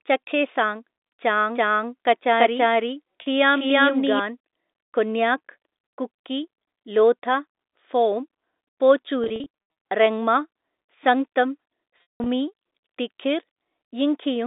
Chakhesang, Chang, Kachari, Khiamniungan, Konyak, Kuki, Lotha, Phom, Pochury, Rengma, Sangtam, Sumi, Tikhir, Yimkhiung,